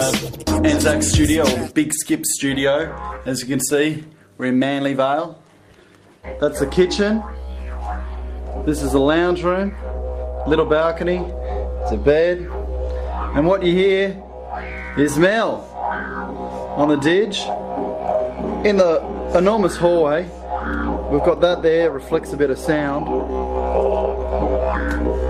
um, AnzaK Studio, or Big Skip Studio. As you can see, we're in Manly Vale. That's the kitchen. This is the lounge room, little balcony, it's a bed. And what you hear is Mel on the digg in the enormous hallway We've got that there, reflects a bit of sound.